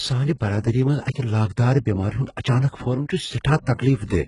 سانہِ برادری منز اکہِ لاگدار بیمارِ ہٗند اچانك پھہلٗن چھٗ سیٹھاہ تكلیف دہ ۔